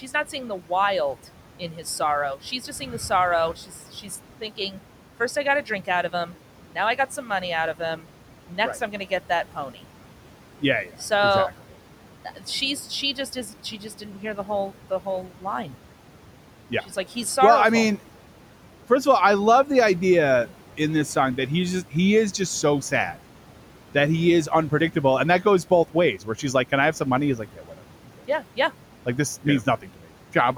She's not seeing the wild in his sorrow. She's just seeing the sorrow. She's she's thinking, first I got a drink out of him. Now I got some money out of him. Next, right. I'm gonna get that pony. Yeah, yeah. So exactly. Uh, she's she just is she just didn't hear the whole the whole line. Yeah. She's like, he's sorry. Well, I mean, first of all, I love the idea in this song that he's just he is just so sad that he is unpredictable, and that goes both ways. Where she's like, "Can I have some money?" He's like, "Yeah, whatever. Who cares?" Yeah, yeah. Like this means yeah. nothing to me. Yeah, I'll